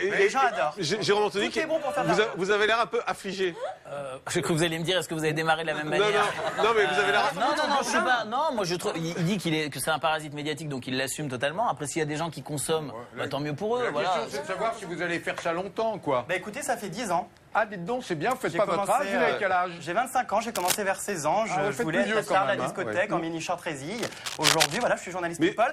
les gens adorent. Jérôme Anthony, vous, avez l'air un peu affligé. je crois que vous allez me dire, est-ce que vous avez démarré de la même manière non, non, mais vous avez l'air. Non, non, non, je Non, moi, je trouve. Il dit qu'il est, que c'est un parasite médiatique, donc il l'assume totalement. Après, s'il y a des gens qui consomment, bah, tant mieux pour eux. La question, c'est de savoir si vous allez faire ça longtemps quoi. Bah écoutez, ça fait 10 ans. Ah, dites donc, c'est bien, vous faites pas votre âge, euh, J'ai 25 ans, j'ai commencé vers 16 ans, ah, je, voulais être star la hein. discothèque en mini-short résille. Aujourd'hui, voilà, je suis journaliste Mais...